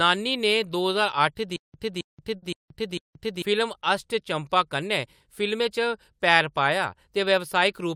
नानी ने दो ज्हार अट्ठ दी फिल्म अष्ट चम्मा कन्नै फिल्में च पैर पाया ते व्यावसायिक रूप